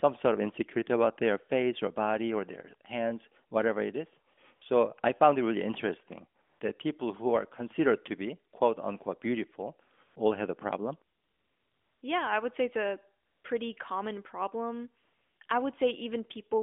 some sort of insecurity about their face or body or their hands, whatever it is. So I found it really interesting that people who are considered to be quote unquote beautiful all had a problem. Yeah, I would say it's a pretty common problem. I would say even people